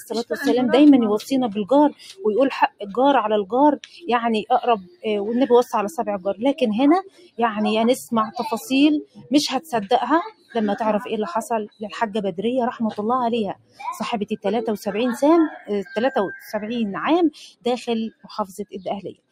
الصلاة والسلام دايما يوصينا بالجار ويقول حق الجار على الجار يعني أقرب آه، والنبي وصى على سبع جار لكن هنا يعني هنسمع تفاصيل مش هتصدقها لما تعرف ايه اللي حصل للحاجة بدرية رحمة الله عليها صاحبة ال 73 سام 73 آه، عام داخل محافظة الدقهلية